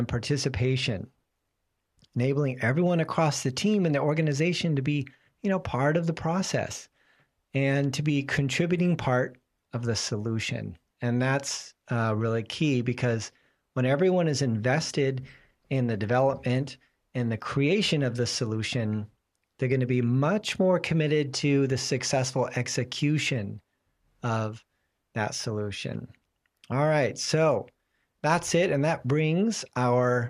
participation, enabling everyone across the team and the organization to be, you know, part of the process and to be contributing part of the solution. And that's uh, really key because when everyone is invested in the development and the creation of the solution, they're going to be much more committed to the successful execution of that solution. All right, so that's it. And that brings our